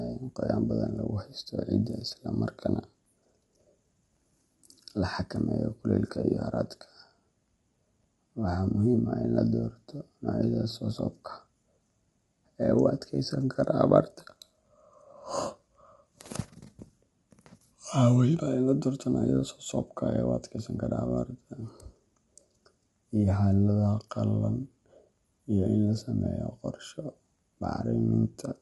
badan lagu haysto ciidda isla markaana la xakameeyo kuleylka iyo harraadka. Waxaa muhiim ah in la doorto noocyada soursopka ee u adkeysan kara abaarta iyo xaaladaha qallalan, iyo in la sameeyo qorshe bacriminta